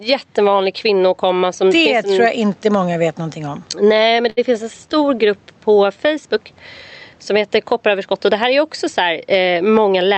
jättevanlig kvinnokomma. Som det, det en... tror jag inte många vet någonting om. Nej men det finns en stor grupp på Facebook som heter Kopparöverskott. Och det här är också så här, eh, många